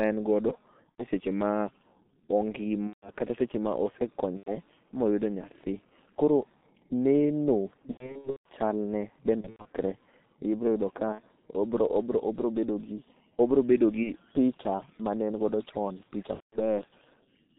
en godo seche ma ong'ima kata e seche ma osekonyore moyudo nyathi koro neno neno chalne bende lokre, ibiro yudo ka obro bedo gi picha mane en godo chon picha maber